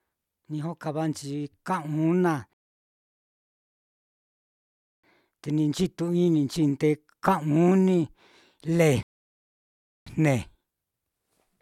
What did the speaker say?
Ni jokavanchi ka una, te ni nchitu-ininchi nde ka uni lejne.